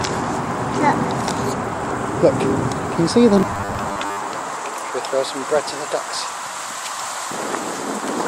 can you see them? Should we throw some bread to the ducks?